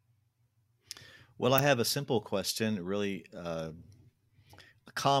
Well, I have a simple question, really uh, a